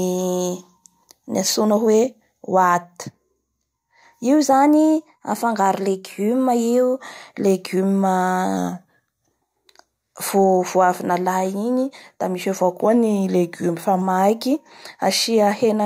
olo agny henan akoho, henana'ondry da eo avao koa